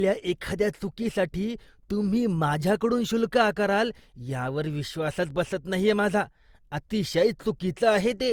एखाद्या चुकीसाठी तुम्ही माझ्याकडून शुल्क आकाराल यावर विश्वासच बसत नाहीये माझा. अतिशय चुकीचं आहे हे.